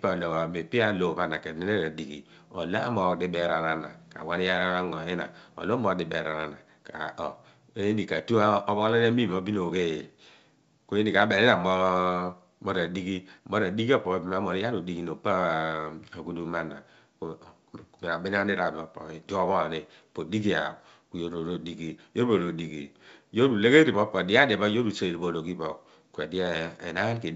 pe aloor pho ana kui di na a/rue adighi mo olo amoogh dibeeraan ana kawani iyaar ango nyan olo ibeeraan eeni ka tu ophughool amiim mo bin ogheel kueeni ka benininyina mo radighi mo radighi pho opo pho bin amooghni iyaar odighinom pa a ghuud um mo a ana ku mi a beni aniir a mi mo odighia ku yoor oru odighi ku yoor ro dighi yoor ulegheri mo po adio pho adiphe pho yoor useere bo ologhi pho ku edi adiphe